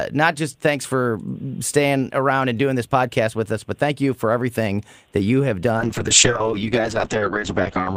not just thanks for staying around and doing this podcast with us, but thank you for everything that you have done for the show. You guys out there at Razorback Armory